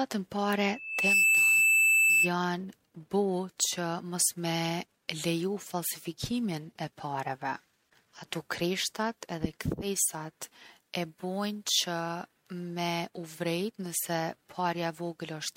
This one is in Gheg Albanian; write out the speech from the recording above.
n’pare t’imta jon bo që mos me leju falsifikimin e pareve. Ato kreshtat edhe kthesat e bojn që me u vrejt nëse parja e vogël osht